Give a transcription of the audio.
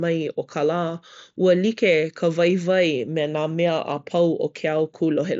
mai o ka lā. Ua like ka waiwai me nā mea a pau o ke ao kūlohelohe.